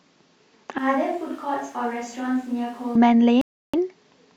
Are There Food Courts Or restaurants near Coleman Lane